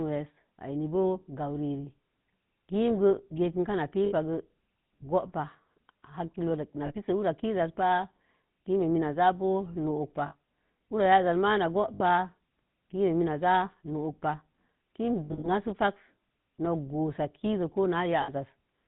was a ena boo, gau re eri, kim go gekən ka na pipah go, goopa, hakkilo na peso ura kizaz pah kim memi na za bóo look pa, ura yaazaz ma na gopa kimma imi na za look pah, kim gənga sə fax nok gosa kizək ko ura. Yaazaz,